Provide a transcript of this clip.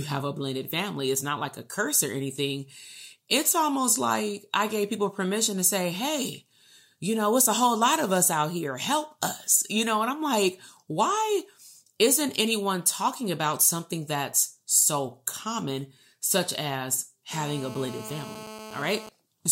have a blended family. It's not like a curse or anything. It's almost like I gave people permission to say, hey, you know, it's a whole lot of us out here. Help us, you know, and I'm like, why isn't anyone talking about something that's so common, such as having a blended family? All right.